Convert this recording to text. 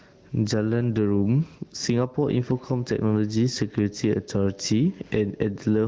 Jalan Derum Singapore Infocomm Technology Security Authority and Adler